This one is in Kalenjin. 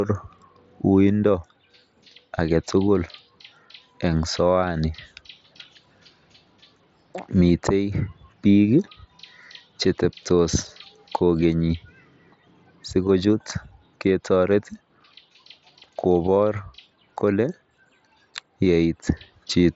uindo agetutuk en soeani. Mite bik kii cheteptos kokeni sikochut ketoret kobor kole yeit chito